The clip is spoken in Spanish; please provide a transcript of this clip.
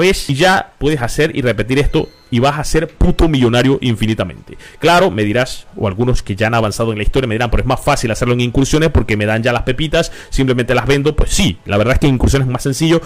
vez y ya puedes hacer y repetir esto y vas a ser puto millonario infinitamente. Claro, me dirás, o algunos que ya han avanzado en la historia me dirán, pero es más fácil hacerlo en incursiones porque me dan ya las pepitas, simplemente las vendo. Pues sí, la verdad es que en incursiones es más sencillo,